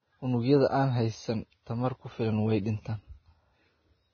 Unugyada aan haysan tamar ku filan way dhintaan.